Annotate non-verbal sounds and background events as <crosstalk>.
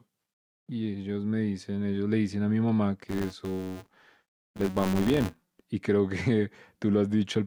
Y ellos me dicen, ellos le dicen a mi mamá que eso les va muy bien. Y creo que <laughs> tú lo has dicho al